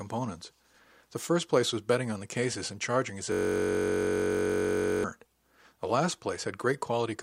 components. The first place was betting on the cases and charging as weren't. The last place had great quality